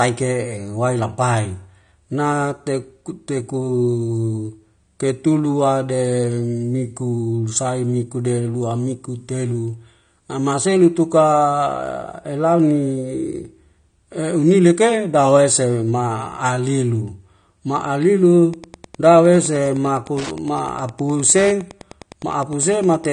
ke'e wailapai na tek ku teku ketulua de miku sai miku dere lua amiko teliu amaselu tuka a elauni e unilek ke dahwaise ma alilu ma alilu dawese ma kul ma apuse ma apuse